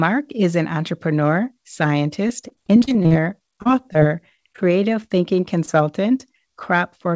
Mark is an entrepreneur, scientist, engineer, author, creative thinking consultant, crop